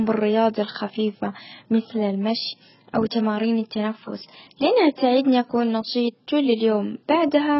بالرياضة الخفيفة مثل المشي او تمارين التنفس لانها تساعدني اكون نشيط طول اليوم بعدها